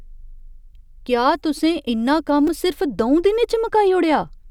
क्या तुसें इन्ना कम्म सिर्फ द'ऊं दिनें च मकाई ओड़ेआ ?